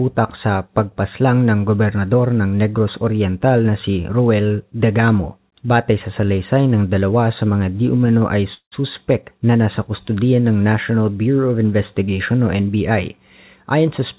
utak sa pagpaslang ng gobernador ng Negros Oriental na si Ruel Degamo. Batay sa salaysay ng dalawa sa mga di umano ay suspek na nasa kustudiyan ng National Bureau of Investigation o NBI. Ayon sa